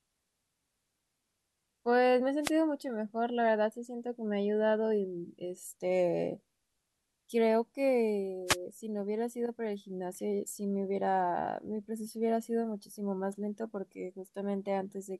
Pues me he sentido mucho mejor, la verdad sí siento que me ha ayudado y este, creo que si no hubiera sido por el gimnasio, sí me hubiera, mi proceso hubiera sido muchísimo más lento porque justamente antes de